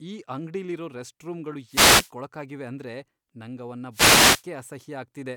ಈ ಅಂಗ್ಡಿಲಿರೋ ರೆಸ್ಟ್ರೂಮ್ಗಳು ಎಷ್ಟ್ ಕೊಳಕಾಗಿವೆ ಅಂದ್ರೆ ನಂಗ್ ಅವನ್ನ ಬಳ್ಸಕ್ಕೇ ಅಸಹ್ಯ ಆಗ್ತಿದೆ.